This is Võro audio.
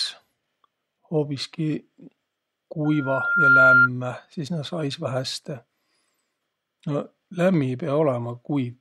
hoobiski kuivah ja lämmäh. Sis nä saisvaq häste. No lämmi ei piäq olõma, a kuiv